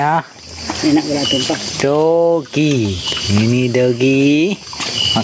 Dogi. Ini Dogi.